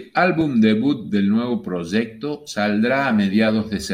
álbum debut del nuevo proyecto saldrá a mediados de